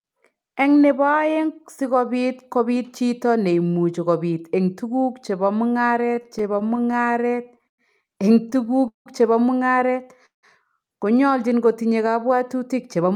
Eng' ne po aeng', si kobiit kobiit chiito ne imuuchi kobiit eng' tuguuk che po mung'aaret che po mung'aaret eng' tuguuk che po mung'aaret, ko nyoljin kotinyei kabwaatutik che po